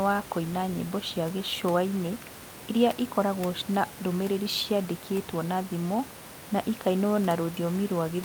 wa kũina nyĩmbo cia gĩcũa-inĩ iria ĩkoragwo na ndũmĩrĩri ciandĩkĩtwo na thimo na ikainwo na rũthiomi rwa